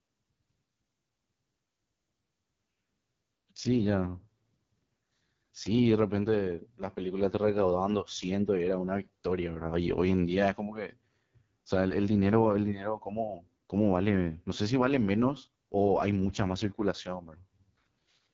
sí, ya. Sí, de repente las películas te recaudaban 200 y era una victoria, ¿verdad? Y hoy en día es como que, o sea, el, el dinero, el dinero, ¿cómo, cómo vale? No sé si vale menos o hay mucha más circulación, ¿verdad?